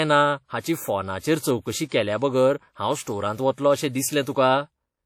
ना हाची फोनाचेर चवकशी केल्याबगर हांव स्टोरांत वतलों अशें दिसलें तुकां,